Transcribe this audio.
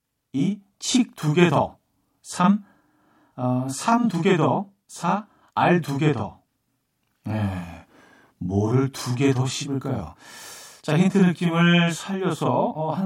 2. 칡두개 더. 3. 어, 삼두 개 더. 4. 알 두 개 더. 예. 뭐를 두 개 더 씹을까요? 자, 힌트 느낌을 살려서 어, 한